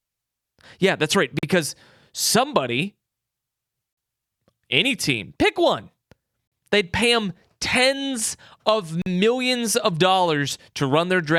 Yeah, that's right, because somebody, any team, pick one. They'd pay them tens of millions of dollars to run their